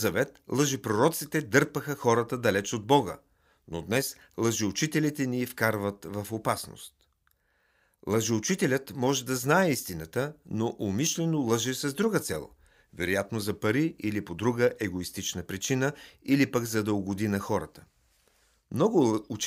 Завет лъжепророците дърпаха хората далеч от Бога, но днес лъжеучителите ни вкарват в опасност. Лъжеучителят може да знае истината, но умишлено лъже с друга цел – вероятно за пари или по друга егоистична причина, или пък за да угоди на хората. Много